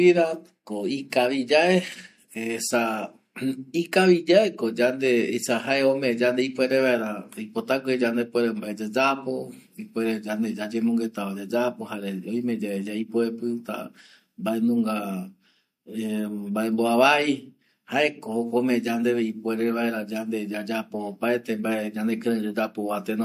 ko ikavi yae esa ikaviyaeko yande, esa jae ome yandeve ipuere vaera oipotagüe vae yayapo ipuere mbae yayemongueta ye vae yayapo jare oime ye yaipoepɨta mbaenunga mbae vuavai, jae ko jokua ome yandeve ipuere vaera yande yayapo opaete yande kɨrëi yayapo